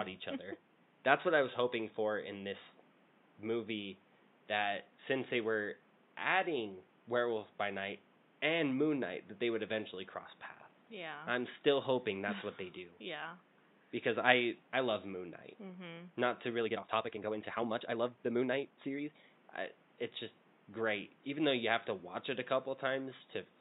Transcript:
each other. That's what I was hoping for in this movie. That since they were adding Werewolf by Night and Moon Knight, that they would eventually cross paths. Yeah, I'm still hoping that's what they do. yeah because I I love Moon Knight. Mm-hmm. Not to really get off topic and go into how much I love the Moon Knight series, I, it's just great. Even though you have to watch it a couple times to